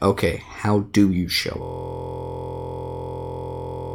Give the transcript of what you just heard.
okay, how do you show